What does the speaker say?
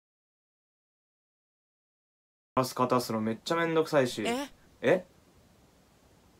ラス片すのめっちゃめんどくさいしええ